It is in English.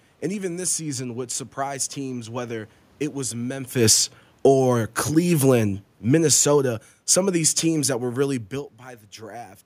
And even this season, with surprise teams, whether it was Memphis or Cleveland, Minnesota, some of these teams that were really built by the draft